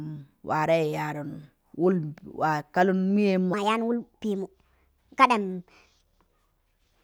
warẹ yadọn wul wa kallụn mịyẹm wa yaan wụl pịịmọ kaɗam